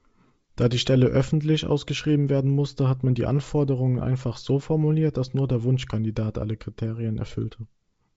Da die Stelle öffentlich ausgeschrieben werden musste, hat man die Anforderungen einfach so formuliert, dass nur der Wunschkandidat alle Kriterien erfüllte.